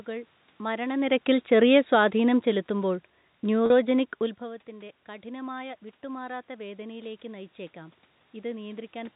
മരണനിരക്കിൽ ചെറിയ സ്വാധീനം ചെലുത്തുമ്പോൾ, ന്യൂറോജെനിക് ഉത്ഭവത്തിന്റെ കഠിനമായ വിട്ടുമാറാത്ത വേദനയിലേക്ക് നയിച്ചേക്കാം, ഇത് നിയന്ത്രിക്കാൻ